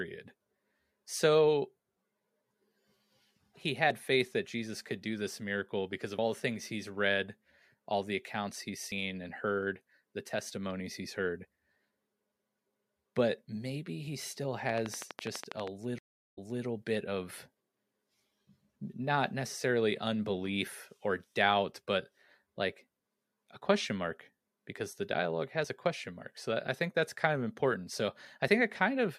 period. So he had faith that Jesus could do this miracle because of all the things he's read, all the accounts he's seen and heard, the testimonies he's heard. But maybe he still has just a little bit of not necessarily unbelief or doubt, but like a question mark because the dialogue has a question mark. So I think that's kind of important. So I think it kind of